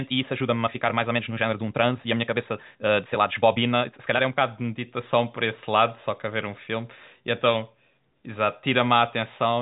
e isso ajuda-me a ficar mais ou menos no género de um transe e a minha cabeça, ah, de, sei lá, desbobina. Se calhar é um bocado de meditação por esse lado, só que a ver um filme. E então, exato, tira-me a atenção